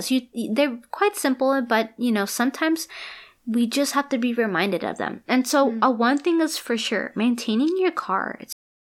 You, they're quite simple, but you know, sometimes we just have to be reminded of them. And so, mm. one thing is for sure maintaining your car. It's simple